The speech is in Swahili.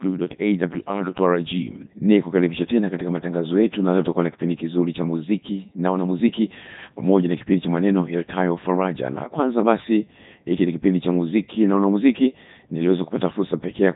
wwwawrrg ni kukaribisha tena katika matangazo yetu na leo tutakuwa na kipindi kizuri cha muziki na wanamuziki pamoja na kipindi cha maneno hiltayo faraja na kwanza basi hiki ni kipindi cha muziki na wanamuziki niliweza kupata fursa pekee ya